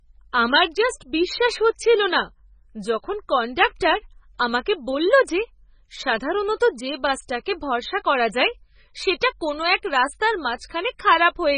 আমার জাস্ট বিশ্বাস হচ্ছিল না যখন কন্ডাক্টর আমাকে বলল যে সাধারণত যে বাসটাকে ভরসা করা যায় সেটা কোন এক রাস্তার মাঝখানে খারাপ হয়ে